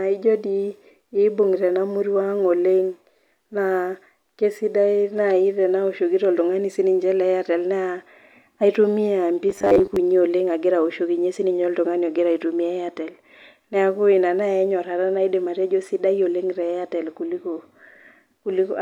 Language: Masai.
aijo dii eibung' tena murua aang' oleng', naa kesidai naaji tenaoshoki oltung'ani le Airtel neya aitumiya impisai kuti oleng' agira aoshokinye sininye oltung'anilogira aitumia Airtel, neaku ina naaji enyorata naidim atejo saidai oleng' te Airtel kuliko